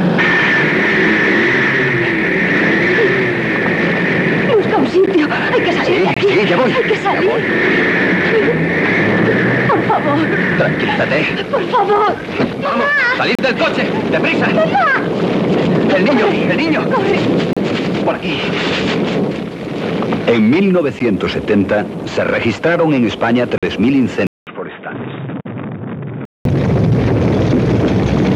Busca un sitio. Hay que salir de aquí. Sí, ya voy. Hay que salir. Por favor. Tranquilízate. Por favor. ¡Vamos! ¡Salid del coche! ¡Deprisa! ¡Mamá! ¡El niño! ¡El niño! ¡Corre! Por aquí. En 1970 se registraron en España 3.000 incendios forestales.